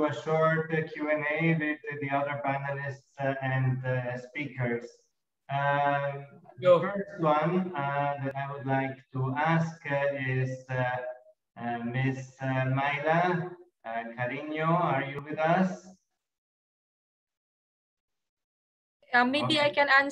a short uh, Q&A with the other panelists uh, and uh, speakers. Um, the first one uh, that I would like to ask uh, is Miss Mylah Carino, are you with us? Uh, maybe okay. I can